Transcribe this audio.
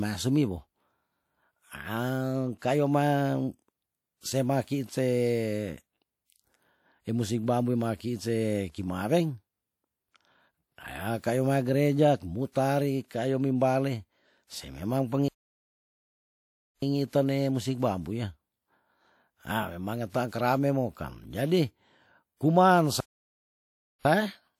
mea sumiwo kayo maan semakit se e musik bambu maakit se kimaweng ayah kayuma gereja kimu tari kaayomi mbale sememang pengingitane musik bambu yah ah memang eta kerame mokang jadi kumaan sae